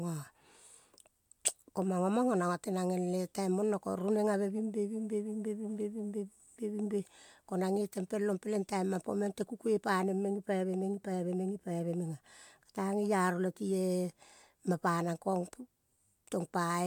mango-ah ko. Mango, mango nang go-teneng el taim mono ko roneng ave bing be, bing be, bing be, bing be, bing be, bing be, bing be, ko nang ge tem pel long peleng taim mam po tekukoi paneng meng gipaive, gipaive, gipaive meng ah. Kata geiaro le ti-e mapa nang kong tong pa